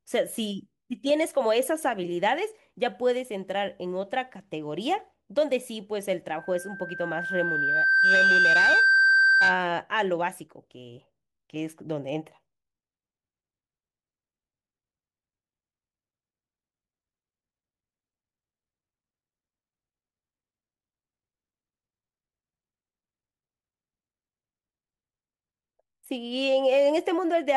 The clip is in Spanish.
O sea, si, si tienes como esas habilidades, ya puedes entrar en otra categoría donde sí, pues el trabajo es un poquito más remunera- remunerado a, a lo básico que, que es donde entra. Sí, en, en este mundo es de